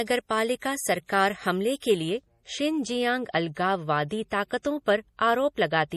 नगरपालिका सरकार हमले के लिए शिनजियांग अलगाववादी ताकतों पर आरोप लगाती